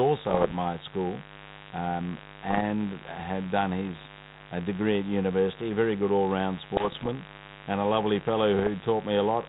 also at my school um, and had done his uh, degree at university, a very good all round sportsman, and a lovely fellow who taught me a lot